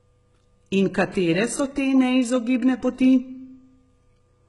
In katere so te neizogibne poti?